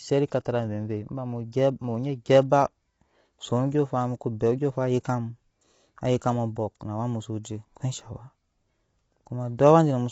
set katandai mvɛi vɛi bamu gyep ba muwe onyi gyep ba zan ondyɔɔnfan muko dat andyɔɔɔfan wa yek kamu abɔk ko awa mu suje kama duk awa musu